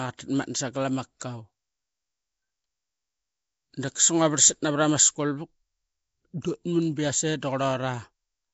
qaqet tatmatna sangal ama kakau dap kasa ngua varsat navarama school vilk dotman bias ii duqurora